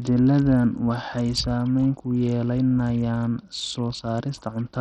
Isbeddeladan waxay saameyn ku yeelanayaan soo saarista cuntada.